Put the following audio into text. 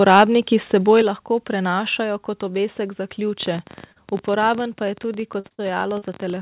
uporabniki s seboj lahko prenašajo kot obesek za ključe, uporaben pa je tudi kot stojalo za telefon.